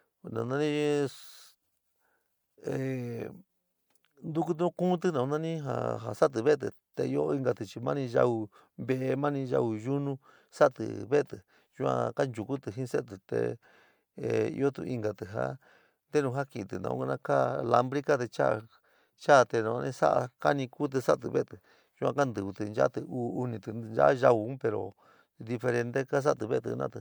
sth, sueveh, tuku. Ní kunítí noo naní para salantí veetíí te ío intalí maníí yua veeyí yua yunúí salantí yuta yua kanchulotí jíí saretíí yua ti. Satíntiríí joo meno sakinte te monta dalivioí koa te cuaá, chara noun ní sad kaníí kúitíí yua kantívítí uu unití nuu nchaa yaau pero diferente kaa sa´ate ve´etíí jana´atí.